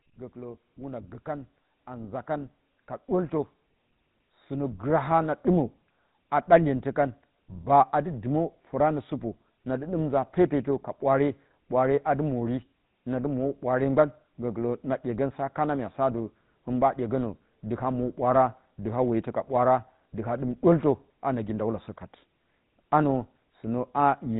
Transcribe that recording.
gəkɨlə wuna gə kan a nza kan ka dəltə sɨnə graha na ɗɨmə aɗa iyentə kah baa adɨ dimə ɗoranə supo na dɨ ɗɨm nza pepetə ka bwaare bwaare adɨ məri na dɨ mwo ɓwaare ngban gəkɨlə na dyegən sa kana myasatɨ hin ɓa dyesənə dɨha mwo bwaara dɨ ha wetə ka ɓwaara dɨ ha dɨm dəltə anəgindawulasə kat anə sɨnə anyerədi